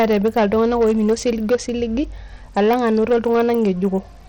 atipika iltung'nak oiminie osiligi osiligi, alaong' anoto iltung'anak ng'ejuko